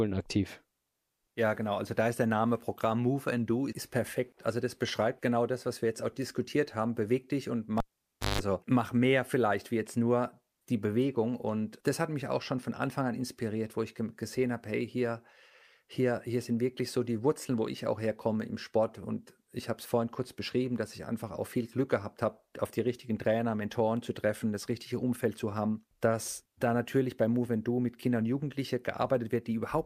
aktiv. Ja, genau. Also da ist der Name Programm Move and Do ist perfekt. Also das beschreibt genau das, was wir jetzt auch diskutiert haben. Beweg dich und mach Also mach mehr vielleicht, wie jetzt nur die Bewegung. Und das hat mich auch schon von Anfang an inspiriert, wo ich gesehen habe, hey, hier hier, hier sind wirklich so die Wurzeln, wo ich auch herkomme im Sport. Und ich habe es vorhin kurz beschrieben, dass ich einfach auch viel Glück gehabt habe, auf die richtigen Trainer, Mentoren zu treffen, das richtige Umfeld zu haben, dass da natürlich bei Move and Do mit Kindern und Jugendlichen gearbeitet wird, die überhaupt